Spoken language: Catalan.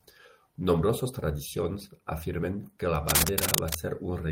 Nombroses tradicions afirmen que la bandera va ser un